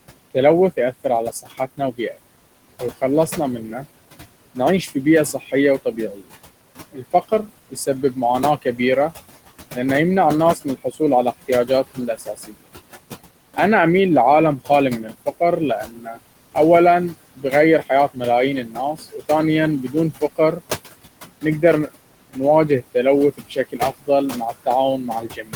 التلوث يؤثر على صحتنا وبيئتنا، لو خلصنا منه نعيش في بيئة صحية وطبيعية. الفقر يسبب معاناة كبيرة، لأنه يمنع الناس من الحصول على احتياجاتهم الأساسية. أنا أميل لعالم خالي من الفقر، لأنه أولاً بيغير حياة ملايين الناس، وثانياً بدون فقر نقدر نواجه التلوث بشكل أفضل مع تعاون الجميع.